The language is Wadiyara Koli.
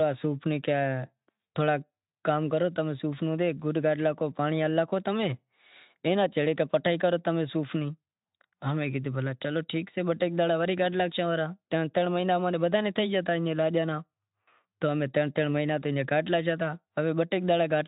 صوف نو کام کرو، اینے چھیڑے بٹائی کرو امیں کیدہو ٹھیک سے صفائی کرے لاشاں وڑے ترن ترن مہینڑاں امیں بدہاں ناں تھے گیا ہتا تو ترن ترن مہینڑاں امیں بٹائی کرتا